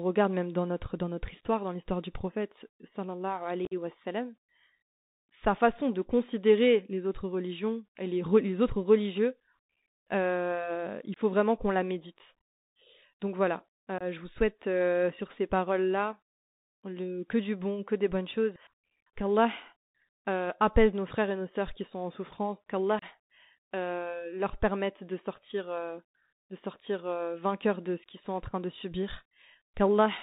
regarde même dans notre, dans notre histoire, dans l'histoire du prophète, sallallahu alayhi wa sa façon de considérer les autres religions et les, autres religieux, euh, il faut vraiment qu'on la médite. Donc voilà, euh, je vous souhaite euh, sur ces paroles-là le, que du bon, que des bonnes choses. Qu'Allah euh, apaise nos frères et nos sœurs qui sont en souffrance. Qu'Allah euh, leur permette de sortir, de sortir vainqueurs de ce qu'ils sont en train de subir. Qu'Allah